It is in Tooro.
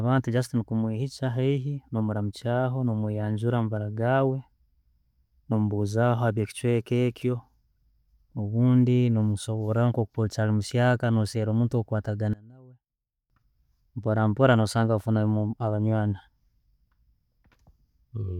abantu na just kumwehikya haigi, no muramukyaho, no mweyanjura amabara gaawe, no mubuzaho ekichweke ekyo orbundi no musoboraho nko okyali muyaka no sera omuntu wo kwatagana nawe mpora mpora no sanga wafunamu abanjwani.